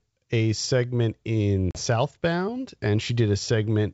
a segment in Southbound, and she did a segment